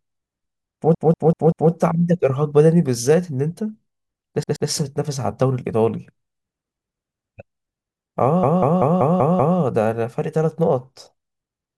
وأنت عندك إرهاق بدني بالذات إن أنت لسه بتنافس على الدوري الإيطالي اه ده ده فرق ثلاث نقط